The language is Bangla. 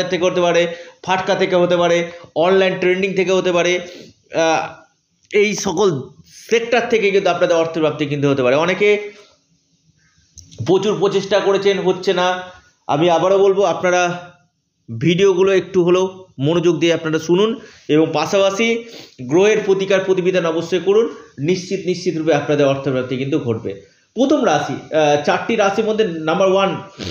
থেকে হতে পারে ফাটকা থেকে হতে পারে অনলাইন ট্রেন্ডিং থেকে হতে পারে এই সকল সেক্টর থেকে কিন্তু আপনাদের অর্থপ্রাপ্তি কিন্তু হতে পারে অনেকে প্রচুর প্রচেষ্টা করেছেন হচ্ছে না আমি আবারও বলবো আপনারা ভিডিওগুলো একটু হলেও মনোযোগ দিয়ে আপনারা শুনুন এবং পাশাপাশি গ্রহের প্রতিকার প্রতিবিধান অবশ্যই করুন নিশ্চিত নিশ্চিত রূপে আপনাদের অর্থপ্রাপ্তি কিন্তু ঘটবে প্রথম রাশি চারটি রাশির মধ্যে নাম্বার ওয়ান